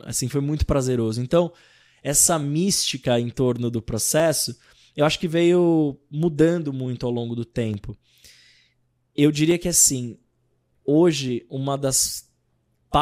assim, foi muito prazeroso. Então, essa mística em torno do processo eu acho que veio mudando muito ao longo do tempo. Eu diria que assim, hoje uma das